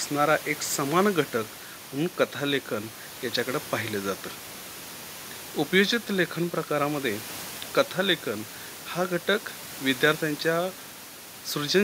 असणारा एक समान घटक म्हणून कथालेखन याच्याकडं पाहिलं जातं उपयोजित लेखन प्रकारामध्ये कथालेखन हा घटक विद्यार्थ्यांच्या सृजनशील